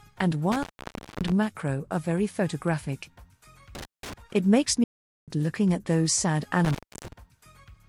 And macro are very photographic. It makes me looking at those sad